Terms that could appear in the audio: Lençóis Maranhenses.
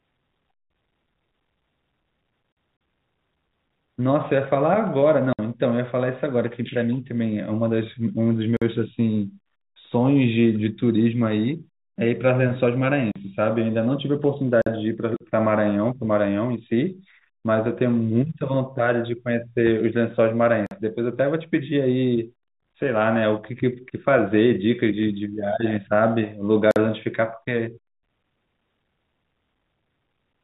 nossa, eu ia falar agora. Não, então, eu ia falar isso agora, que para mim também é uma das, um dos meus, assim, sonhos de, de turismo aí, é ir para Lençóis Maranhenses, sabe? Eu ainda não tive a oportunidade de ir para Maranhão, para o Maranhão em si, mas eu tenho muita vontade de conhecer os Lençóis Maranhenses. Depois eu até vou te pedir aí, sei lá, né, o que, que, que fazer, dicas de, de viagem, sabe? Lugares onde ficar, porque...